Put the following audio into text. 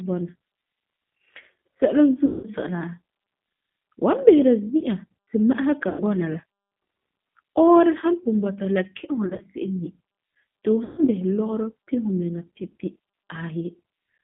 bɔna sɛla zuo sɔi la, fu wan bisera zi'an ti ma'asega bɔna la, ɔɔrɔ san pugum bɔta la kɛ fu la se'em me, fu bisɛ lɔgerɔ pi fumiŋa pi pi ayi,